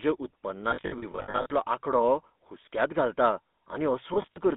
उत्पन्नाच्या विवरणांतलो आंकडो हुसक्यांत घालता आनी अस्वस्थ करता.